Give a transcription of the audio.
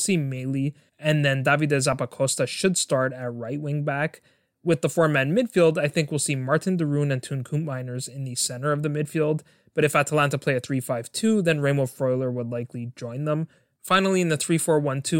see Maehle, and then Davide Zappacosta should start at right wing back. With the four man midfield, I think we'll see Marten de Roon and Tun Miners in the center of the midfield. But if Atalanta play a 3 5 2, then Remo Freuler would likely join them. Finally, in the 3 4 1 2,